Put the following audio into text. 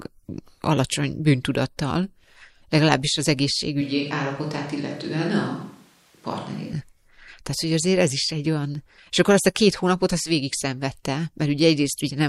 alacsony bűntudattal, legalábbis az egészségügyi állapotát illetően a partnerének. Tehát, hogy azért ez is egy olyan... És akkor azt a két hónapot azt végig szenvedte, mert ugye egyrészt ugye nem